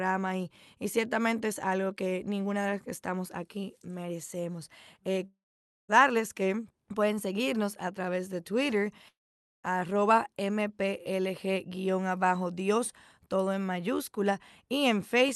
programa y, ciertamente es algo que ninguna de las que estamos aquí merecemos. Eh, recordarles que... Pueden seguirnos a través de Twitter arroba mplg-dios, todo en mayúscula, y en Facebook